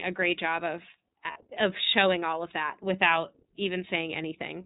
a great job of of showing all of that without even saying anything.